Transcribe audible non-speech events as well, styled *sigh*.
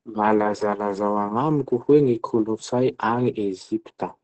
*noise* Mba lazalazao agnamiko hoe ny kolotsay agny Ezipta?